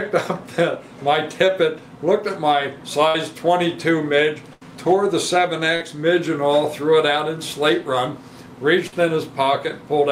picked up the, my tippet, looked at my size 22 midge, tore the 7X all, threw it out in Slate Run, reached in his pocket, pulled